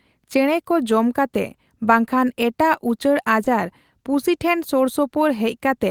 ᱪᱮᱸᱬᱮᱠᱚ ᱡᱚᱢ ᱠᱟᱛᱮ ᱵᱟᱝᱠᱷᱟᱱ ᱮᱴᱟᱜ ᱩᱪᱟᱹᱲ ᱟᱡᱟᱨ ᱯᱩᱥᱤ ᱴᱷᱮᱱ ᱥᱳᱨᱥᱳᱯᱳᱨ ᱦᱮᱡᱠᱟᱛᱮ